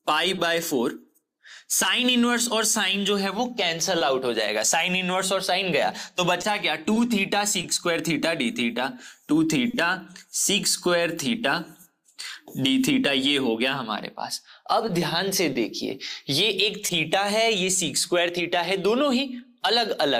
pi by four sine inverse और sine जो है वो कैंसल आउट हो जाएगा साइन इनवर्स और साइन गया तो बचा क्या two theta sec square theta d theta two theta sec square theta d theta ये हो गया हमारे पास अब ध्यान से देखिए ये एक थीटा है ये सिक्स स्क्वायर थीटा है दोनों ही अलग अलग